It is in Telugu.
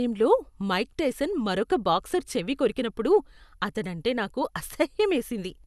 సమయంలో మైక్ టైసన్ మరొక బాక్సర్ చెవి కొరికినప్పుడు అతడంటే నాకు అసహ్యమేసింది.